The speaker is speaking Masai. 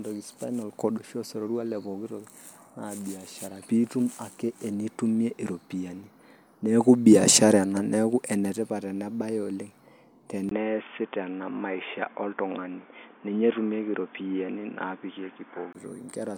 entoki spinal cord ashu osororua lepooki toki naa biashara. Pitum ake enitumie iropiyiani. Neeku biashara ena. Neeku enetipat enabae oleng teneesi tena maisha oltung'ani. Ninye etumieki ropiyiani napikieki pooki toki. Inkera